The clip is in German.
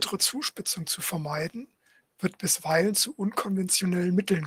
Zuspitzung zu vermeiden, wird bisweilen zu unkonventionellen Mitteln